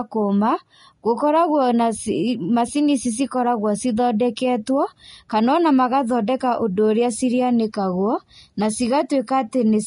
nĩgakũma, gũkoragwo na ci macini ici cikoragwo cithondeketwo, kana ona magathondeka ũndũ ũrĩa cirĩanĩkagwo, na cigatuĩka atĩ